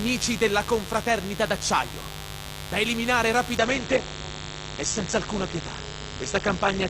nemici della confraternita d'acciaio, da eliminare rapidamente e senza alcuna pietà. Questa campagna